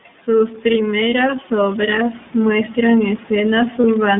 Sus primeras obras muestran escenas urbanas